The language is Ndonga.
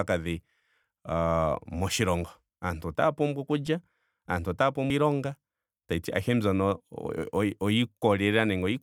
uupyakadhi aah moshilongo. aantu otaya pumbwa okulya. aantu otaya pumbwa iilonga. tashiti ayihe mbyono oyiikoleleka nenge oya